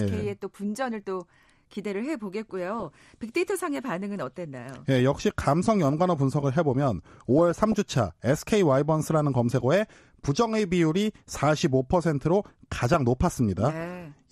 SK의 예. 또 분전을 또 기대를 해보겠고요. 빅데이터 상의 반응은 어땠나요? 예, 역시 감성 연관어 분석을 해보면 5월 3주차 SK 와이번스라는 검색어에 부정의 비율이 45%로 가장 높았습니다. 네.